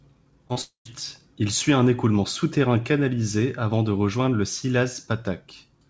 Ensuite, il suit un écoulement souterrain canalisé avant de rejoindre le Szilas-patak.